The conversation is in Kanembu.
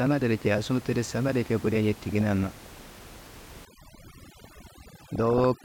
saladyer jaso tide salad ake kude nje tikinanna, dowo